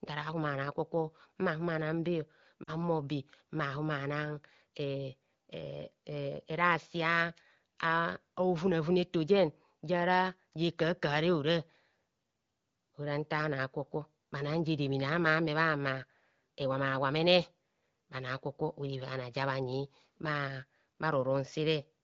ntara humo bhanai akwokwo mma humo ana beh bha humo be mma humanan eee erasia a a'ovunavune eto jen jara je kahakoha rehora ora nta bhanai akwo kwi onang je edemene bhama ewamawamene bhanai akwokwo ora evana ja bhanyi bha bharoron sere.